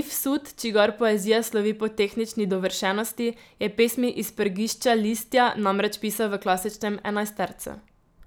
Mifsud, čigar poezija slovi po tehnični dovršenosti, je pesmi iz Prgišča listja namreč pisal v klasičnem enajstercu.